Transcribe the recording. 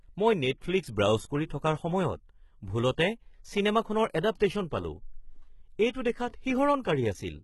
মই Netflix browse কৰি থকাৰ সময়ত ভুলতে চিনেমাখনৰ এডাপটেশ্যন পালো। এইটো দেখাত শিহৰণকাৰী আছিল! (বন্ধু